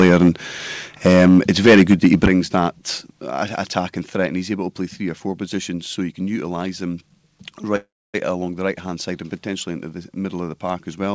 player, and um, it's very good that he brings that attack and threat, and he's able to play three or four positions, so you can utilise him right along the right hand side and potentially into the middle of the park as well.